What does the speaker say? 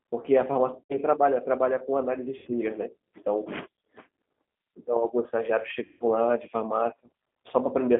porque a farmácia trabalha, trabalha com análises clínicas, né? Então, então alguns estagiários chegavam lá de farmácia só para aprender